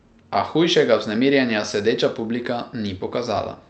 A hujšega vznemirjenja sedeča publika ni pokazala.